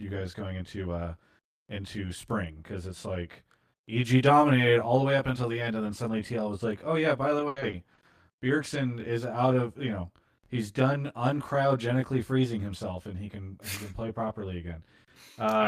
you guys going into uh into spring because it's like EG dominated all the way up until the end, and then suddenly TL was like, "Oh yeah, by the way, Bjergsen is out of you know He's done uncryogenically freezing himself, and he can he can play properly again. Um, I